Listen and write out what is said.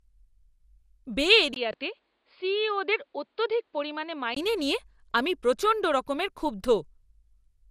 বে এরিয়াতে সিইও দের অত্যধিক পরিমাণে মাইনে নিয়ে আমি প্রচণ্ডরকম ক্ষুব্ধ।